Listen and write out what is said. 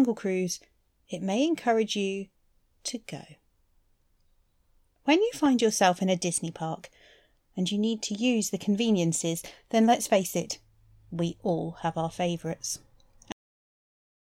cruise, it may encourage you to go. When you find yourself in a Disney park and you need to use the conveniences, then let's face it, we all have our favourites.